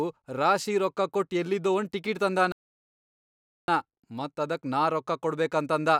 ರಾಶಿ ರೊಕ್ಕಾ ಕೊಟ್ ಎಲ್ಲಿದೋ ಒಂದ್ ಟಿಕಿಟ್ ತಂದಾನ ಮತ್ ಅದಕ್ ನಾ ರೊಕ್ಕಾ ಕೊಡ್ಬೇಕಂತಂದಾ,